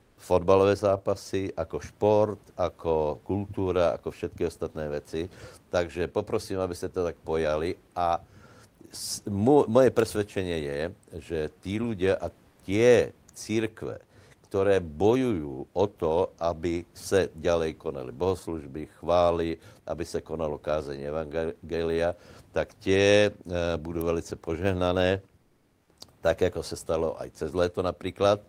fotbalové zápasy, ako šport, ako kultúra, ako všetky ostatné veci. Takže poprosím, aby ste to tak pojali. A moje presvedčenie je, že tí ľudia a tie církve, ktoré bojujú o to, aby sa ďalej konali bohoslužby, chvály, aby sa konalo kázení Evangelia, tak tie budou e, budú velice požehnané, tak ako sa stalo aj cez leto napríklad,